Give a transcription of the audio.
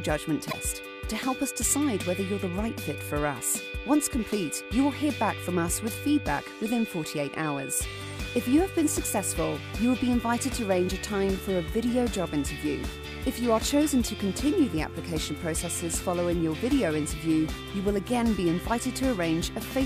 judgment test to help us decide whether you're the right fit for us. Once complete, you will hear back from us with feedback within 48 hours. If you have been successful, you will be invited to arrange a time for a video job interview. If you are chosen to continue the application processes following your video interview, you will again be invited to arrange a face